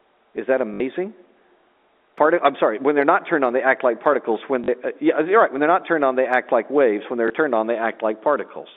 Is that amazing? Parti- I'm sorry, when they're not turned on, they act like particles. When they, uh, yeah, you're right, when they're not turned on, they act like waves. When they're turned on, they act like particles.